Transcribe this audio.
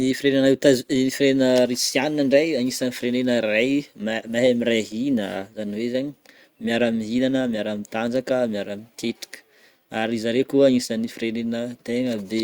firenena Etazo- ny firenena Rosianina ndray agnisan'ny firenena ray ma- mahay miray hina, zany hoe zegny miara-mihinagna, miara-mitanjaka, miara- miketrika ary zareo koa agnisa'nyy firenena tegna be